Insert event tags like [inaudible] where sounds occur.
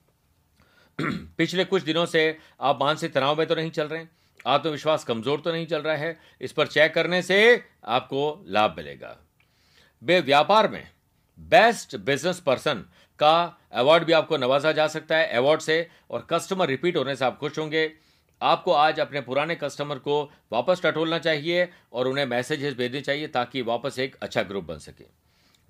[clears throat] पिछले कुछ दिनों से आप मानसिक तनाव में तो नहीं चल रहे हैं आत्मविश्वास कमजोर तो नहीं चल रहा है इस पर चेक करने से आपको लाभ मिलेगा बे व्यापार में बेस्ट बिजनेस पर्सन का अवार्ड भी आपको नवाजा जा सकता है अवार्ड से और कस्टमर रिपीट होने से आप खुश होंगे आपको आज अपने पुराने कस्टमर को वापस टटोलना चाहिए और उन्हें मैसेजेस भेजने चाहिए ताकि वापस एक अच्छा ग्रुप बन सके